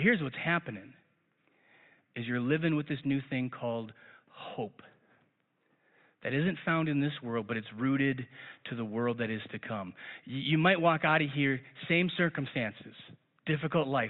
here's what's happening is you're living with this new thing called hope that isn't found in this world, but it's rooted to the world that is to come. You might walk out of here, same circumstances, difficult life,